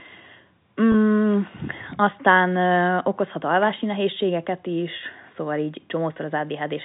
Mm, aztán ö, okozhat alvási nehézségeket is, szóval így csomószor az ADHD-s